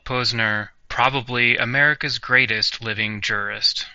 Posner probably America's greatest living jurist.